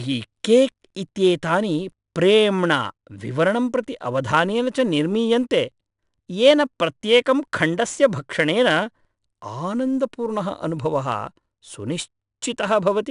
Cake इत्येतानि प्रेम्णा, विवरणं प्रति अवधानेन च निर्मीयन्ते, येन प्रत्येकं खण्डस्य भक्षणेन आनन्दपूर्णः अनुभवः सुनिश्चितः भवति।